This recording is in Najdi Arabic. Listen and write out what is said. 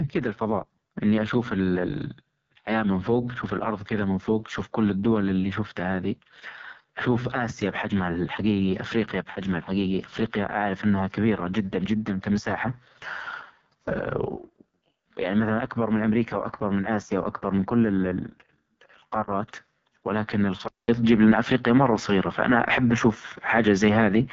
أكيد الفظاء، إني أشوف ال-الحياة من فوج شوف الأرظ كذا من فوج شوف كل الدول اللي شفتها هذي، شوف آسيا بحجمها الحجيجي أفريقيا بحجمها الحجيجي أفريقيا أعرف أنها كبيرة جدا جدا كمساحة آآ و يعني مثلا أكبر من أمريكا وأكبر من آسيا وأكبر من كل ال-ال-القارات ولكن الخرايط تجيب لنا أفريقيا مرة صغيرة فأنا أحب أشوف حاجة زي هذي